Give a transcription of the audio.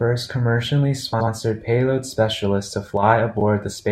first commercially sponsored payload specialist to fly aboard the Space